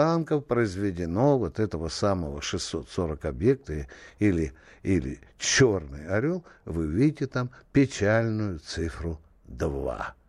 танков произведено вот этого самого 640 объекта или, или «Черный орел», вы увидите там печальную цифру 2.